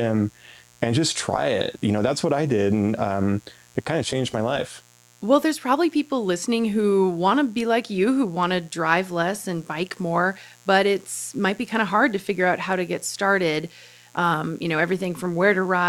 gym and just try it you know that's what i did and um, it kind of changed my life well there's probably people listening who want to be like you who want to drive less and bike more but it's might be kind of hard to figure out how to get started um, you know everything from where to